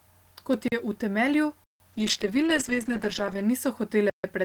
Kot je utemeljil, ji številne zvezne države niso hotele